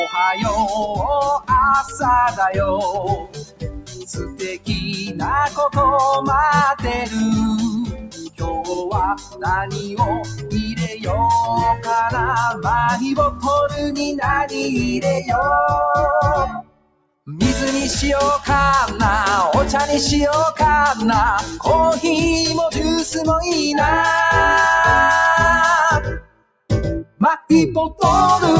ッツジャンおはよう朝だよしようかなコーヒーもジュースもいいなマイボトル